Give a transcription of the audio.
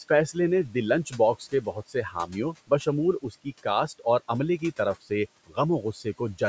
فیصلے نے the lunch box کے بہت سے حامیوں بشمول اس کی کاسٹ اور عملے کی طرف سے غم و غصے کو جنم